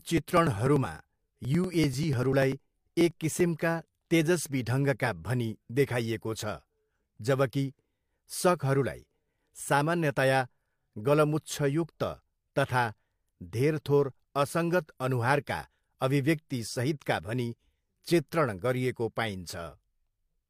चित्रणहरूमा युएजीहरूलाई एक किसिमका तेजस्वी ढङ्गका भनी देखाइएको छ जबकि सकहरूलाई सामान्यतया गलमुच्छयुक्त तथा धेरथोर असङ्गत अनुहारका अभिव्यक्ति सहितका भनी चित्रण गरिएको पाइन्छ।